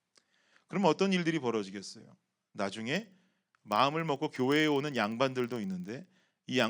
그럼 어떤 일들이 벌어지겠어요? 나중에 마음을 먹고 교회에 오는 양반들도 있는데 이